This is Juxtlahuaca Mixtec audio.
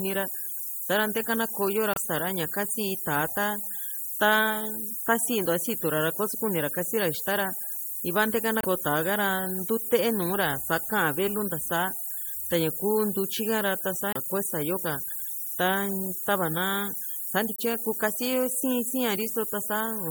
ra sa´ra nteka na ko´yo ra kuesa ra ñaka sii tá´a ta ta sintua situ ra koso kuni ra kasi ra ixtaa ra iva nteka nako tá´a ha´ra ntete nùù ra saka tá´a veli ntasa ta ñaku ntutyi ka´ra ta sa kuesayo ka ta tava na sa ntiki ntutyi kuu kase sii sii a´ri so ta´sa un